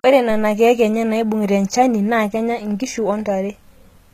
Ore Nena keek enye naibung'ita enchani naa kenya nkishu o ntare.